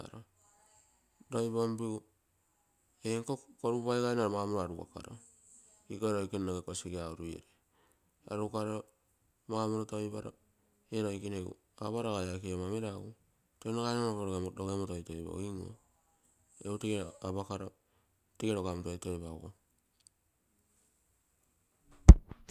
loiponpigu ee nko korupaigaine mau molo arugakaro, ikoge leukoro noge kosige auruere, arukaro maumoro toipairo. Ee loikene egu aparo aga ee aike ee ama meragu, toi nagai noke kopo rogemmo toitoipogin oo egu tege apakaro teege arukaro toitoipaguo.